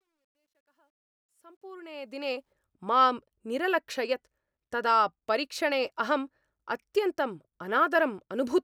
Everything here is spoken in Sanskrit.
निर्देशकः सम्पूर्णे दिने मां निरलक्षयत् तदा परीक्षणे अहं अत्यन्तं अनादरम् अनुभूतवान्।